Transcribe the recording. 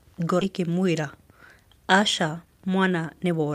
Ngoro ĩkĩmwĩra, "Aca, mwana, nĩ wora."